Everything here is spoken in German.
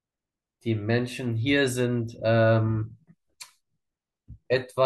die Menschen hier sind ähm, etwas